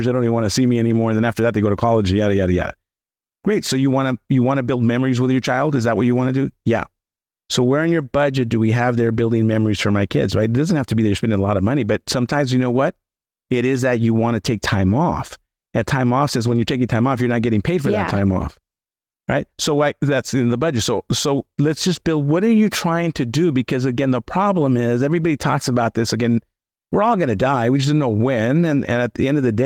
they don't even want to see me anymore. And then after that, they go to college, yada, yada, yada. Great. So you want to, you want to build memories with your child? Is that what you want to do? Yeah. So where in your budget do we have there building memories for my kids, right? It doesn't have to be that you're spending a lot of money, but sometimes you know what? It is that you want to take time off. At time off says when you're taking time off, you're not getting paid for yeah. that time off right? So that's in the budget. So so let's just build. What are you trying to do? Because again, the problem is everybody talks about this. Again, we're all going to die. We just don't know when. And and at the end of the